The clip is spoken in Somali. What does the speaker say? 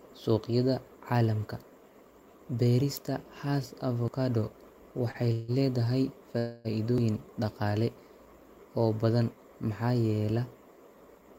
suuqyada caalamka. Beerista Hass avocado waxay leedahay faa’iidooyin dhaqaale oo badan maxaa yeela